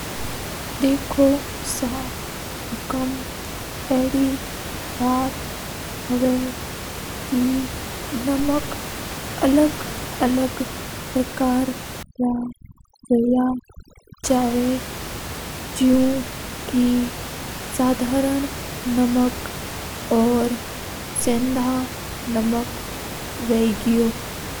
देखो सा हुकूम अड़ी बात होवा नमक अलग अलग परकार वया करा जा सके सादरन नमक, सेंदा नमक